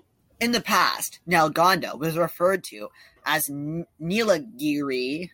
In the past, Nalgonda was referred to as "Nilagiri".